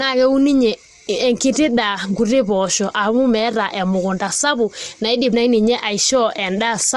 naa keun niinye enkiti daa, nkuti poosho amu meeta emukunda sapuk naidim naai ninye aishoo endaa